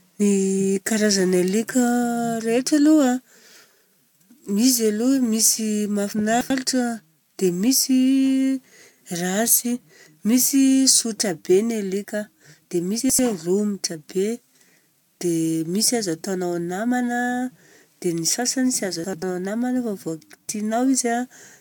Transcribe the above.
Ny karazan'alika rehetra aloha a, izy aloha misy mafinaritra, dia misy ratsy. Misy tsotra be ny alika, dia misy romotra be. Dia misy azo ataonao namana. Dia ny sasany tsy azo ataonao namana fa vô kitianao izy an,